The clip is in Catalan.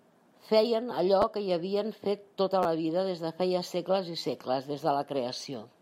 Feien allò que hi havien fet tota la vida des de feia segles i segles, des de la creació.